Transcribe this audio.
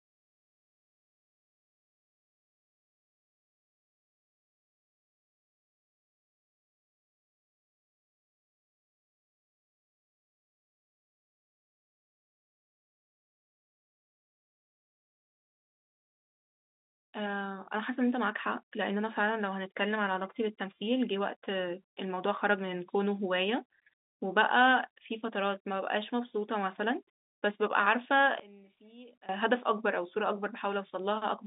آه انا حاسه ان انت معاك حق لان انا فعلا لو هنتكلم على علاقتي بالتمثيل جه وقت آه، الموضوع خرج من كونه هوايه وبقى في فترات ما بقاش مبسوطه مثلا بس ببقى عارفه ان في آه، هدف اكبر او صوره اكبر بحاول اوصل لها اكبر